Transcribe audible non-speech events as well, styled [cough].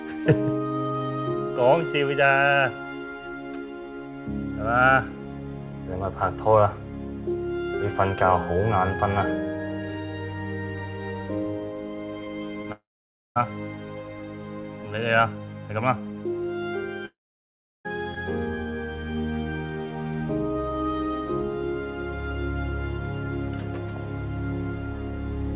讲 [laughs] 笑咋？系嘛？另外拍拖啦，你瞓觉好眼瞓啊。唔理你啦，系咁啦，拜。